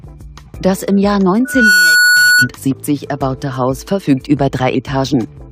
Das im Jahr 1972 erbaute Haus verfügt über drei Etagen.